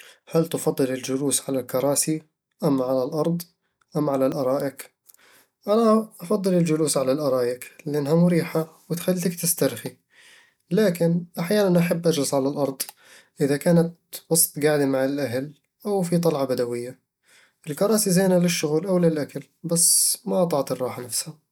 هل تفضل الجلوس على الكراسي، أم على الأرض، أم على الأرائك؟ أنا أفضل الجلوس على الأرايك، لأنها مريحة وتخليك تسترخي لكن أحيانًا أحب أجلس على الأرض إذا كنت وسط قعدة مع الأهل أو في طلعة بدوية الكراسي زينة للشغل أو للأكل، بس ما تعطي الراحة نفسها